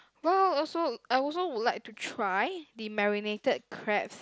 well also I also would like to try the marinated crabs